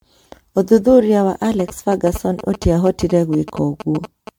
ũthuthuria wa Alex Ferguson ũtĩahotire gwĩka ũguo